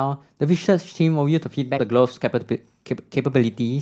the research team will use the feedback the glove's capabilities